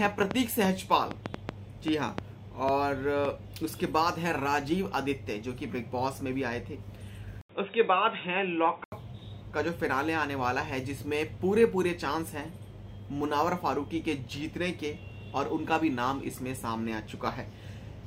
हैं प्रतीक सहजपाल जी हाँ और उसके बाद है राजीव आदित्य जो कि बिग बॉस में भी आए थे उसके बाद है लॉकअप का जो फिनाले आने वाला है जिसमें पूरे पूरे चांस हैं मुनावर फारूकी के जीतने के और उनका भी नाम इसमें सामने आ चुका है